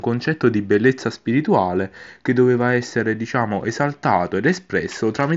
concetto di bellezza spirituale che doveva essere, diciamo, esaltato ed espresso tramite